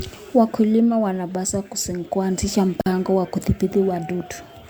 Wakulima wanapaswa kuanzisha mpango wa kudhibiti wadudu.